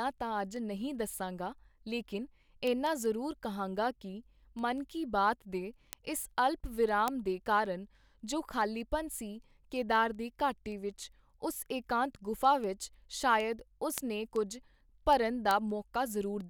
ਤਾਂ ਅੱਜ ਨਹੀਂ ਦੱਸਾਂਗਾ, ਲੇਕਿਨ ਇੰਨਾ ਜ਼ਰੂਰ ਕਹਾਂਗਾ ਕਿ, ਮਨ ਕੀ ਬਾਤ ਦੇ ਇਸ ਅਲਪ ਵਿਰਾਮ ਦੇ ਕਾਰਨ ਜੋ ਖ਼ਾਲੀਪਨ ਸੀ, ਕੇਦਾਰ ਦੀ ਘਾਟੀ ਵਿੱਚ, ਉਸ ਇਕਾਂਤ ਗੁਫ਼ਾ ਵਿੱਚ, ਸ਼ਾਇਦ ਉਸ ਨੇ ਕੁੱਝ ਭਰਨ ਦਾ ਮੌਕਾ ਜ਼ਰੂਰ